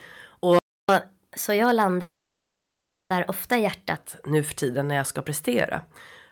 Och så jag landar ofta i hjärtat nu för tiden när jag ska prestera.